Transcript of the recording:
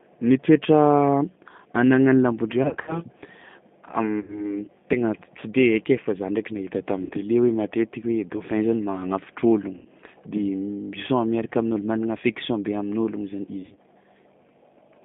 Ny toetra anagnan'ny lambondriàka, tegna tsy de haiky ay fao zah ndraiky nahita tamin'ny télé hoe dauphin zany magnavotro ôlogno de mi- misaoma miaraka amin'ôlo, managna affection be amin'ôlogno zany izigny.